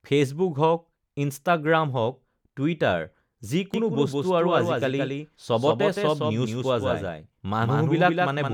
Facebook হওঁক, Instagram হওঁক, Twitter যিকোনো বস্তু আৰু আজিকালি চবতে চব নিউজ পোৱা যায় মানুহবিলাক মানে